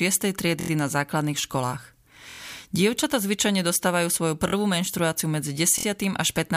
6. triedy na základných školách. Dievčata zvyčajne dostávajú svoju prvú menštruáciu medzi 10. až